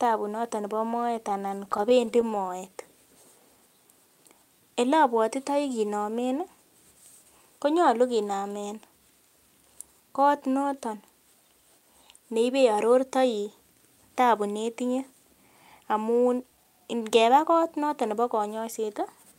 tabu noton nebo moet anan kobendii moet elobwotitoi kinomen ih konyolu kinamen kot noton neibearortoi tabu netinye amun ngeba kot noton nebo konyoiset ih